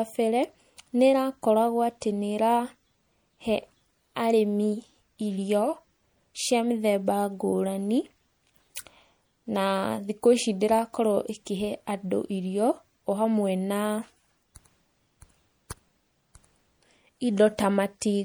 kabere, nĩ irakoragwo atĩ nĩ ĩrahe arĩmi irio cia mĩthemba ngũrani, na thikũ ici ndĩrakorwo ikĩhe andũ irio o hamwe na indo ta matinga